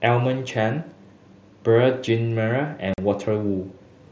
Edmund Chen Beurel Jean Marie and Walter Woon